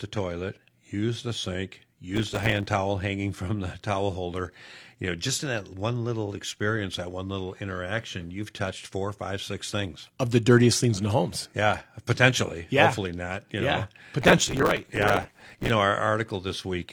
the toilet, use the sink, use the hand towel hanging from the towel holder. You know, just in that one little experience, that one little interaction, you've touched four, five, six things of the dirtiest things in the homes. Yeah, potentially. Yeah. Hopefully not. You know. Yeah. Potentially, you're right. You're yeah. Right. You know, our article this week